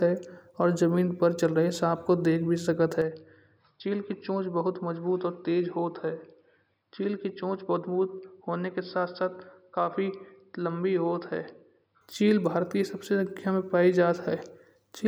ह और जमीन पर चल रहे साँप को देख भी सकत ह। चीळ की चोंच बहुत मजबूत और तेज होत ह। चीळ की चोंच मजबूत होने के साथ-साथ काफ़ी लम्बी होत ह। चीळ भारत की सबसे ज्यादा संख्या में पाई जात ह। चीळ